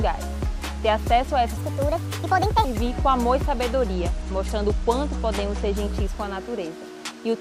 lugares. Ter acesso a essas culturas e poder intervir com amor e sabedoria, mostrando o quanto podemos ser gentis com a natureza e o